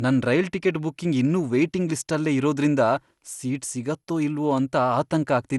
ನನ್ rail ticket booking ಇನ್ನೂ waiting ಲಿಸ್ಟಲ್ಲೇ ಇರೋದ್ರಿಂದ ಸೀಟ್ ಸಿಗತ್ತೋ ಇಲ್ವೋ ಅಂತ ಆತಂಕ ಆಗ್ತಿದೆ